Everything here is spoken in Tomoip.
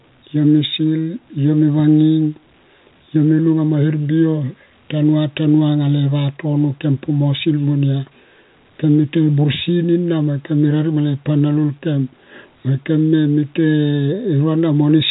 yo me sil yo me vanging me lunga mo e hermbi yo tanua tanua anga le vatono kem pumo ne sil monia. Kem me to e bur sini na mo ikem me poi le panalol kem mo ikem me toi e rona mo ne